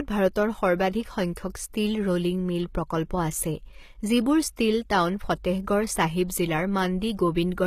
ভাৰতৰ সৰ্বাধিক সংখ্যক ষ্টীল ৰোলিং মিল প্ৰকল্প আছে, যিবোৰ ষ্টীল টাউন ফতেহগড় চাহিব জিলাৰ মাণ্ডি গোবিন্দগড়ত